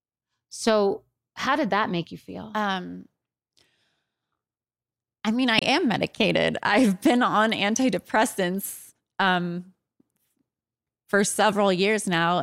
So, how did that make you feel? Um, I mean, I am medicated. I've been on antidepressants um, for several years now,